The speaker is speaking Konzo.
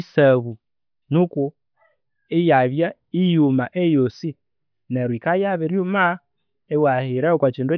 nebisabu niku iyabya iyabya iyuma eyosi. Neryo, yikabya ya biryuma, iwathekayo okwa kindu